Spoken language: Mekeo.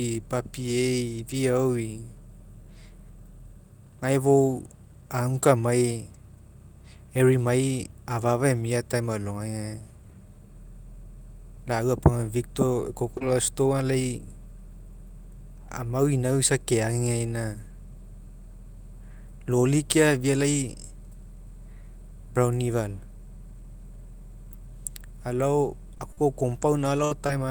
papiei ifiaoi gae fou aguka amai erimai afa'afa emia time alogai aga lau au apaoga victor ekoko elao store aaga lai amau inau isa keagege aina loli keafia lai brown river alao alogai